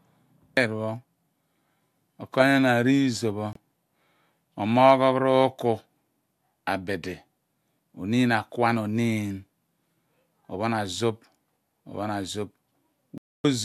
buer. pho ok onyonaan iizo pho omooghoyh rụụku abidi onun akuan nyoniin ophon azuph. ophon azuph ozo